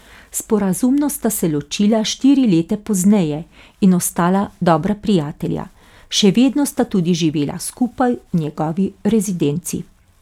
Sporazumno sta se ločila štiri leta pozneje in ostala dobra prijatelja, še vedno sta tudi živela skupaj v njegovi rezidenci.